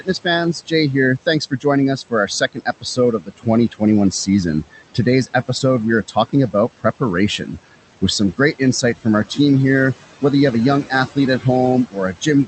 fitness fans, Jay here. Thanks for joining us for our second episode of the 2021 season. Today's episode, we are talking about preparation with some great insight from our team here. Whether you have a young athlete at home or a gym